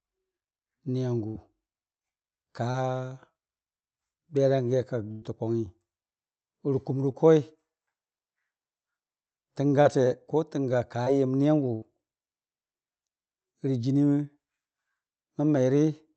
ni yangʊ ka berangi akak jʊtə kwangi rə kuum rə koi. Təngate tənga kaa yəm niyangʊ rə jənii mən mairi,